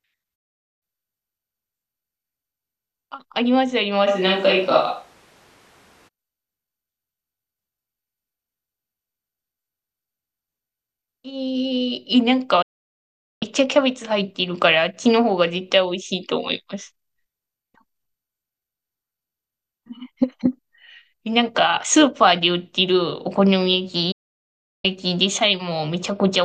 あ、ありますあります、何回か。えー、えなんかっちゃキャベツ入ってるから、あっちの方が絶対美味しいと思います。えなんかスーパーで売ってるお好み焼焼きでさえもめちゃくちゃ